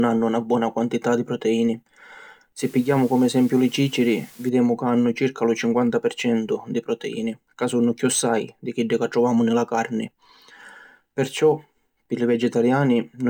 hannu na bona quantità di proteìni. Si pigghiamu comu esempiu li cìciri, videmu ca hannu circa lu cinquanta pi centu di proteìni ca sunnu chiossai di chiddi ca truvamu nni la carni. Perciò, pi li vegetariani,